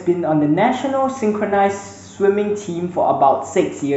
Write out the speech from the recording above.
been on the national synchronised swimming team for about six